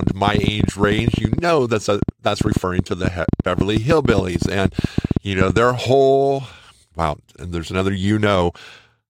my age range, you know that's a, that's referring to the he- Beverly Hillbillies, and you know their whole. Wow, and there's another you know.